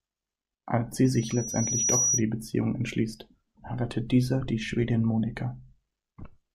Als sie sich letztendlich doch für die Beziehung entschließt, heiratet dieser die Schwedin Monika.